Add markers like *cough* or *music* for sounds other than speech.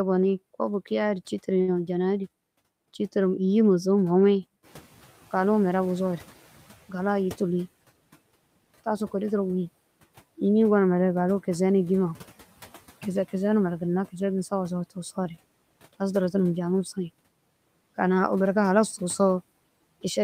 goni kobu kiyai ri cî tiriŋa janay di cî tirim îyima zuhum huŋii galuu mire buzoore. Galaa îyi tûllu, tasu kuri duro mû-i. Yînii gonimere galuu kizenii gima u kize kize numa ru ginna kizedin sawa sawa tigisoore tasu duro tunum jaŋum sowii. Kan *hesitation* berke halas tigisoo êšeda